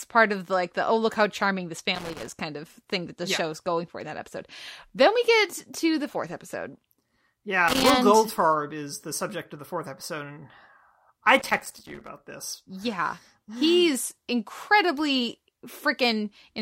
part of the, like the oh look how charming this family is kind of thing that the yeah. show's going for in that episode then we get to the fourth episode yeah and... will goldfarb is the subject of the fourth episode and i texted you about this yeah he's incredibly freaking